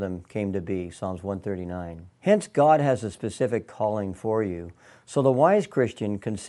them came to be. Psalms 139. Hence, God has a specific calling for you. So the wise Christian considers